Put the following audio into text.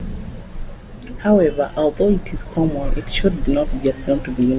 However, although it is common, it should not be assumed to be